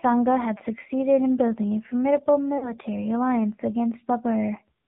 Sanga had succeeded in building a formidable military alliance against Babur.